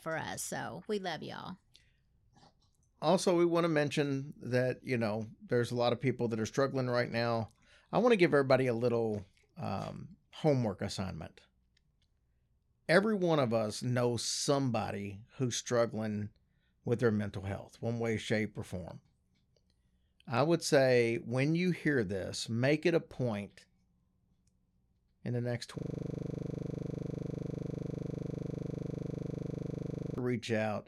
for us. So we love y'all. Also, we want to mention that, you know, there's a lot of people that are struggling right now. I want to give everybody a little um, homework assignment. Every one of us knows somebody who's struggling with their mental health, one way, shape, or form. I would say when you hear this, make it a point in the next reach out